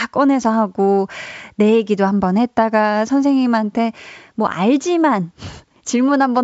꺼내서 하고 내 얘기도 한번 했다가 선생님한테 뭐 알지만 질문 한 번